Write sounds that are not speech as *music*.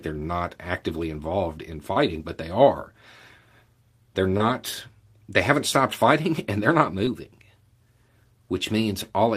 they're not actively involved in fighting, but they are. They're not, they haven't stopped fighting, *laughs* and they're not moving, which means all